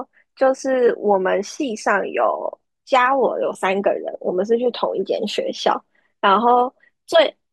就是我们系上有加我有三个人，我们是去同一间学校，然后最